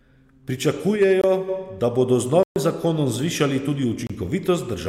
Pričakujejo, da bodo z novim zakonom zvišali tudi učinkovitost